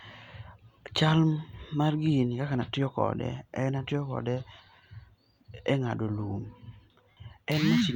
chal mar gini kaka natiyo kode, en natiyo kode e ng'ado lum. En mashin